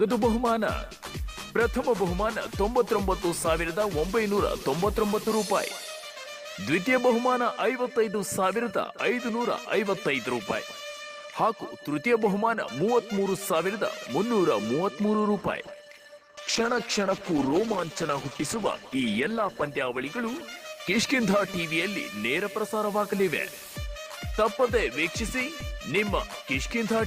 ನಗದು ಬಹುಮಾನ ಪ್ರಥಮ ಬಹುಮಾನ ತೊಂಬತ್ತೊಂಬತ್ತು ಸಾವಿರದ ಒಂಬೈನೂರ ತೊಂಬತ್ತೊಂಬತ್ತು ರೂಪಾಯಿ ದ್ವಿತೀಯ ಬಹುಮಾನ ಐವತ್ತೈದು ಸಾವಿರದ ಐದುನೂರ ಐವತ್ತೈದು ರೂಪಾಯಿ ಹಾಗೂ ತೃತೀಯ ಬಹುಮಾನ ಮೂವತ್ತ್ಮೂರು ಸಾವಿರದ ಮುನ್ನೂರ ಮೂವತ್ತ್ಮೂರು ರೂಪಾಯಿ ಕ್ಷಣ ಕ್ಷಣಕ್ಕೂ ರೋಮಾಂಚನ ಹುಟ್ಟಿಸುವ ಈ ಎಲ್ಲ ಪಂದ್ಯಾವಳಿಗಳು ಕಿಷ್ಕಿಂಧ ಟಿವಿಯಲ್ಲಿ ನೇರ ಪ್ರಸಾರವಾಗಲಿವೆ ತಪ್ಪದೆ ವೀಕ್ಷಿಸಿ ನಿಮ್ಮ ಕಿಷ್ಕಿಂಧ